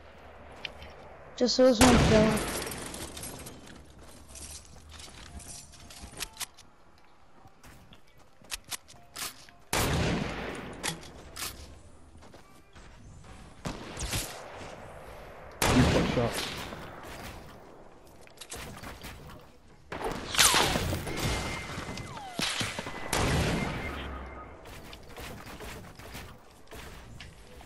Just those ones there. shot.